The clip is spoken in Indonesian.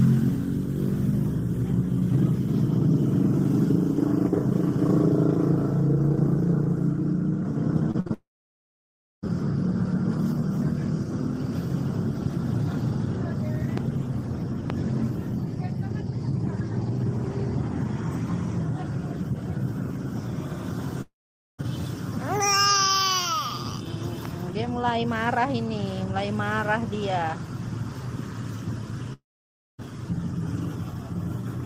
mulai marah ini mulai marah dia